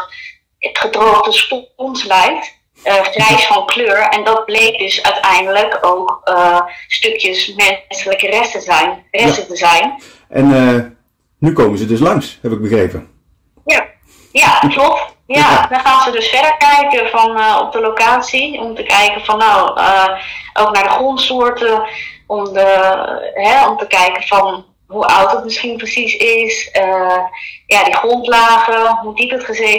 gedroogde spons lijkt. Uh, grijs van kleur. En dat bleek dus uiteindelijk ook eh, stukjes menselijke resten, zijn, resten te zijn. En eh, nu komen ze dus langs, heb ik begrepen. Ja, ja klopt. Ja, ja. dan gaan ze dus verder kijken van, op de locatie. Om te kijken van nou, ook naar de grondsoorten. Om, de, hè, om te kijken van hoe oud het misschien precies is, eh, ja, die grondlagen, hoe diep het gezeten